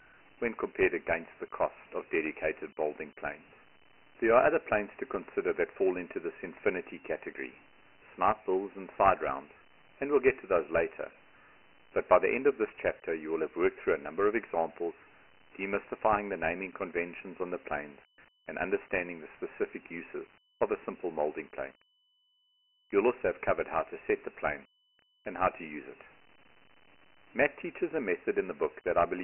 when compared against the cost of dedicated molding planes. There are other planes to consider that fall into this infinity category snipe bills and side rounds, and we'll get to those later. But by the end of this chapter, you will have worked through a number of examples, demystifying the naming conventions on the planes and understanding the specific uses of a simple molding plane. You'll also have covered how to set the plane and how to use it. Matt teaches a method in the book that I believe